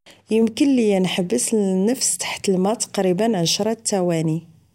يمكن لي حبس النفس تحت الماء تقريبا عشر ثواني